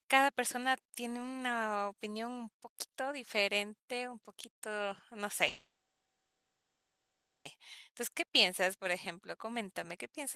cada persona tiene una opinión un poquito diferente, un poquito, no sé. Entonces, ¿qué piensas, por ejemplo? Coméntame, ¿qué piensas